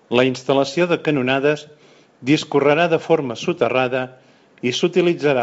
La instal·lació de canonades discorrerà de forma soterrada i s'utilitzarà